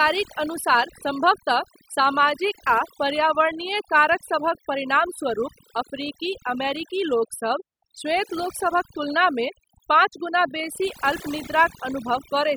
अनुसार, सम्भवतः सामाजिक आ पर्यावरणीय कारकसभक परिणामस्वरूप, अफ्रीकी अमेरिकी लोक सब, श्वेत लोकसभक तुलनामे, पाञ्च गुना बेसी, अल्पनिद्राक अनुभव करैत